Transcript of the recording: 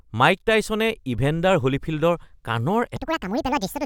Mike টাইছনে Evander হ'লিফিল্ডৰ কাণৰ এটুকুৰা কামুৰি পেলোৱা দৃশ্যটো